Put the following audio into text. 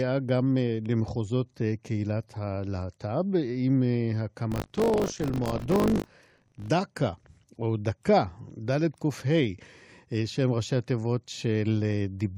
גם אה, למחוזות אה, קהילת הלהט"ב עם הקמתו של מועדון דקה, או דקה, דלת קה, שהם ראשי התיבות של